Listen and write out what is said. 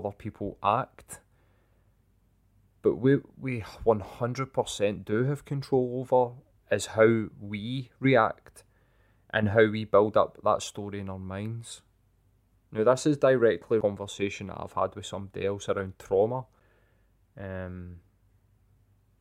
other people act. But we we 100% do have control over is how we react and how we build up that story in our minds. Now, this is directly conversation that I've had with somebody else around trauma. Um,